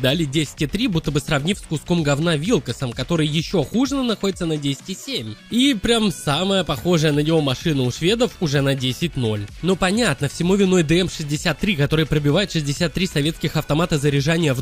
дали 10.3, будто бы сравнив с куском говна Вилкосом, который еще хуже находится на 10.7. И прям самая похожая на него машина у шведов уже на 10.0. Ну понятно, всему виной ДМ-63, который пробивает 63 советских автомата заряжания